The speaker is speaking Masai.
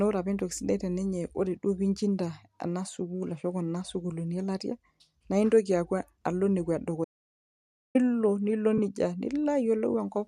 nore apa entoki sidai teninye naa ore duo pinchinda ena sukul ashu kuna sukuluni elatia naa intoki akwa alo nekua edukuya niilo nilo nijia nilo ayiolou enkop